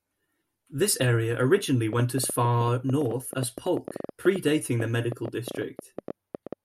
This area originally went as far north as Polk, pre-dating the Medical district.